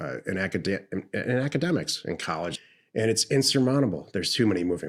uh, in, acad- in, in academics college and it's insurmountable. There's too many moving